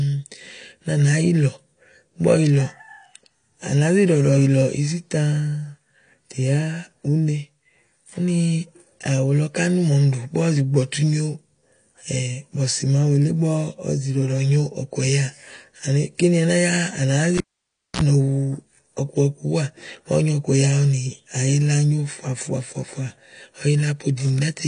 à nàá yilɔ̀ ígbɔ ɔwɔ yìlɔ̀, à nàá zì ɖɔ̀ɖɔ̀ ízítà tè yá úni, úni àwù lɔ ká úni ɖí màa ɔmi ɖò ígbɔ ɔwɔ zì gbùgbɔ̀ tu nyo bɔ̀sì màawu èle, ígbɔ ɔwɔ zì ɖɔ̀ɖɔ̀ nyo ɔ̀kùɛ̀yɛ, àɖe kíni ɛnɛ́ yá à nàá zi é nòo wu ɔku búáá à ígbɔ ɔwɔ nyo ɔ̀kùɛ̀yɛ nì àyila nyo fùàfùàfùà ɔwɔ yila poɖìnì búá tè.